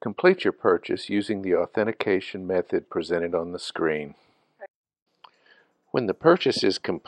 Complete your purchase using the authentication method presented on the screen. When the purchase is